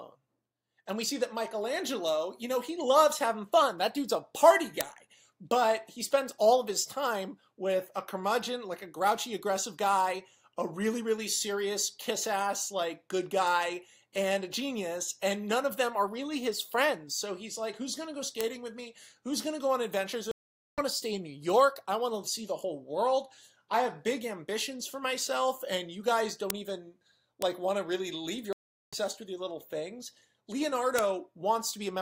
and we see that michelangelo you know he loves having fun that dude's a party guy but he spends all of his time with a curmudgeon like a grouchy aggressive guy a really really serious kiss ass like good guy and a genius, and none of them are really his friends. So he's like, who's going to go skating with me? Who's going to go on adventures with want to stay in New York. I want to see the whole world. I have big ambitions for myself, and you guys don't even like want to really leave. You're obsessed with your little things. Leonardo wants to be a